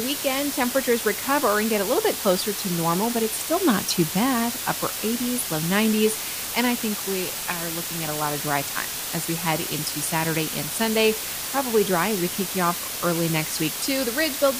weekend, temperatures recover and get a little bit closer to normal, but it's still not too bad. Upper 80s, low 90s, and I think we are looking at a lot of dry time as we head into Saturday and Sunday. Probably dry as we kick you off early next week, too. The ridge builds